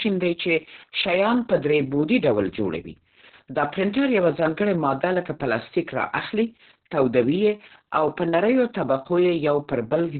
دی چې شیان په درۍ‌بعدي ډول جوړوي. دا پرنټر یوه ځانګړې ماده لکه پلاستیک رااخلي، تودوي یې او په نریو طبقو یې یو پر بل